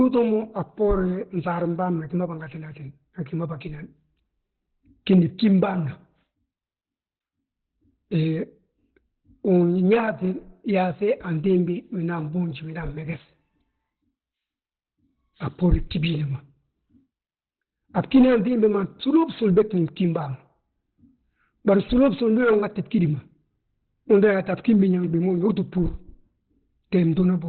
utoo mo a boorin nŧaarim bâan ma gima bâŋatinatini a gi ma a gí ma bâgi nanan. Bgím bâan ma, win yaaŧi yaaŧe antimbi winan boonji hinan meges a bboorin bgí biindi ma. A bgína antimbi ma bsuloo bsuli bég gí ngi bgím bàa ma. Bari bsuloo bsul ndu uyaa unŋati bgídi ma, unto yaata a bgím biñaŋ bima húrin yaa uu tti bhúr btee mtoona